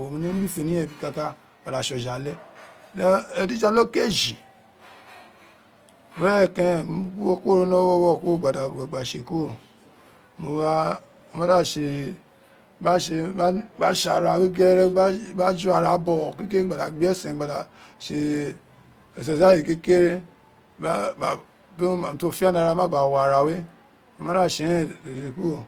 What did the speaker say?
ro, wo neni gba fini yen biri ikaka gba da tse oje ale then ojijala okeji were keren mo kuto ro ni owurọ wurọ gba da gwe gba tse kuro. mo wa o ma da tse, gba tse ara we gene gba ju ara bọghọ, gba da gbe esen gba tse exarsise de tia unin ti o fiọ nara ma gba wo ara we, wo ma da tse eren dede kuro.